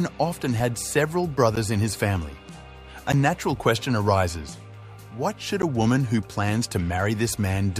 often had several brothers in his family. A natural question arises, what should a woman who plans to marry this man